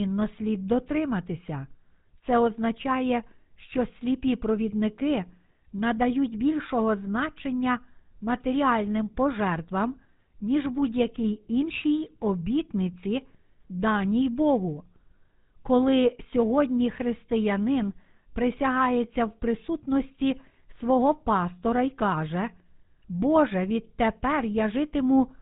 слід дотриматися. Це означає, що сліпі провідники надають більшого значення матеріальним пожертвам, ніж будь-якій іншій обітниці, даній Богу. Коли сьогодні християнин присягається в присутності свого пастора й каже: Боже, відтепер я житиму